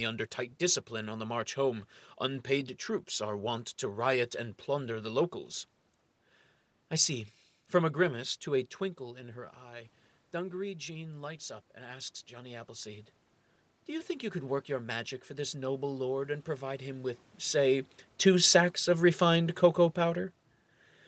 under tight discipline on the march home. Unpaid troops are wont to riot and plunder the locals. I see. From a grimace to a twinkle in her eye, Dungaree Jean lights up and asks Johnny Appleseed, do you think you could work your magic for this noble lord and provide him with, say, two sacks of refined cocoa powder?